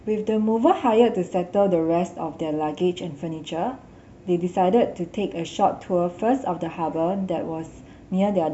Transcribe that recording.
with the mover hired to settle the rest of their luggage and furniture they decided to take a short tour first of the harbour that was near their